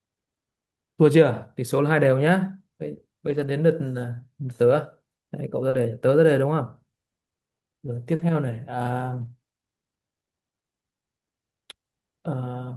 thua chưa tỷ số là hai đều nhá bây, bây giờ đến lượt à, lượt tớ Đấy, cậu ra đề tớ ra đề đúng không rồi tiếp theo này à, à,